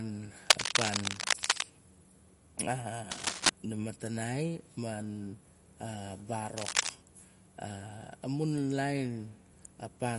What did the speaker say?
waan pan namatanai man barok. A mun lain apan